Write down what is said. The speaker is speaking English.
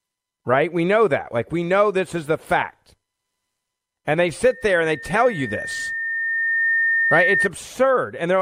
right? We know that. Like, we know this is the fact. And they sit there and they tell you this, right? It's absurd. And they're